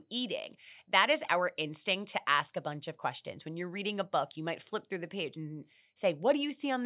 eating? That is our instinct to ask a bunch of questions. When you're reading a book, you might flip through the page and say, What do you see on